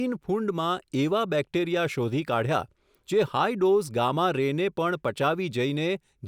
ફુંડમાં, એવાં બેકેટરીયા શોધી કાઢ્યા, જે હાઈ ડોઝ ગામા રે ને પણ પચાવી જઈને